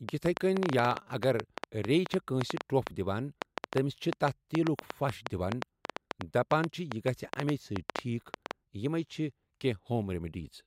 یِتھے کٔنۍ یا اگر ریٚیہِ چھِ کٲنٛسہِ ٹۄپھ دِوان تٔمِس چھِ تتھ تیٖلُک پھش دِوان دپان چھ یہِ گژھِ امے سۭتۍ ٹھیٖک یمٕے چھِ کینٛہہ ہوم ریمڈیٖز۔